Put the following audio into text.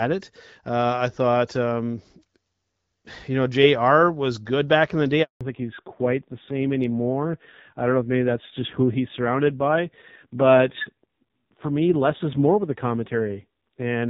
it. Uh, I thought. Um, you know, JR was good back in the day. think he's quite the same anymore. I don't know if maybe that's just who he's surrounded by. But for me, less is more with the commentary. And